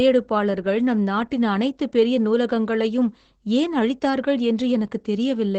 படையெடுப்பாளர்கள் நம் நாட்டின் அனைத்து பெரிய நூலகங்களையும் ஏன் அழித்தார்கள் என்று எனக்குத் தெரியவில்லை.